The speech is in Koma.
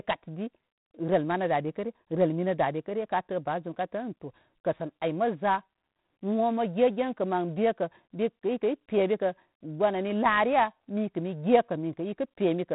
kay tidi rəl mənəda dikəre, rəl mini da dikəre, rəl mini da dikəre ka tə ba zuwi ka tə ən kəsən ay məzə mə mo ge gen kə mən be kə kəyi pemi lare ya? Mikə mi gekə ikə pemikə